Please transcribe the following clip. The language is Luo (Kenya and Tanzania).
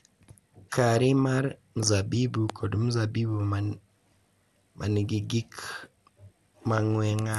Kari mar mzabibu kod mzabibu ma nigi gik ma ng’we